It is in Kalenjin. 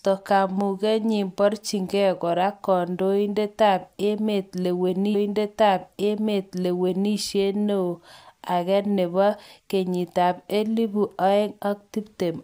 kamuget nyin koborchige kora kondoidet ab emet lewenishet neo ake nebo 2023.